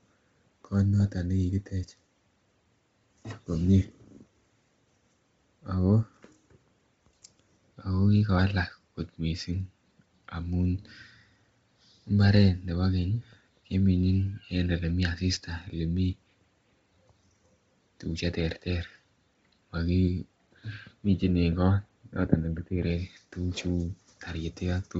kot noton ne kikitech komie ako ako kikowalak kot missing amun imbaret nebo keny kemichin en ole mii asista ole mii tuguk che terter mokimichin en kot ole tere tuguk cheuu taritik ak tuguk